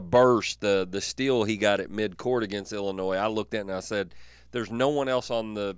burst, the the steal he got at mid court against Illinois. I looked at and I said, "There's no one else on the